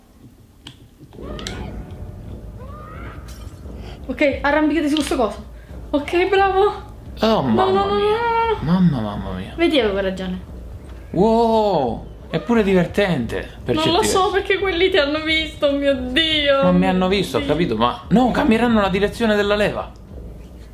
Ok, arrampicati su questo coso. Ok, bravo. Oh mamma no, no, no, mia. Mamma mamma mia. Vedi avevo ragione. Wow! È pure divertente. non lo so perché quelli ti hanno visto, mio dio. Non mi hanno visto, dio. ho capito, ma no, cambieranno la direzione della leva.